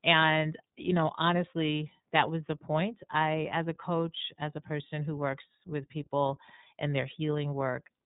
And, you know, honestly, that was the point. I, as a coach, as a person who works with people and their healing work,